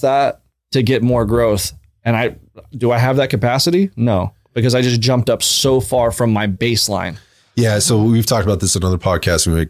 that to get more growth. And I do I have that capacity? No, because I just jumped up so far from my baseline. Yeah, so we've talked about this in another podcast. We had